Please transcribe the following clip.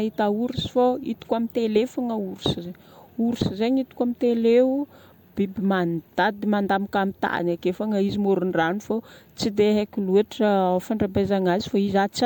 nahita ours fô hitako amin'ny télé fogna ours. Ours zegny hitako amin'ny télé eo, biby mandady, mandamoka amin'ny tany ake fogna izy amoron-drano fô tsy dia haiko loatra fandrabiazanazy fa izaho tsy